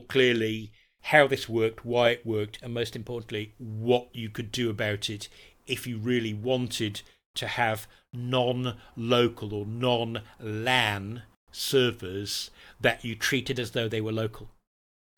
clearly how this worked, why it worked, and most importantly, what you could do about it if you really wanted to have non local or non LAN servers that you treated as though they were local.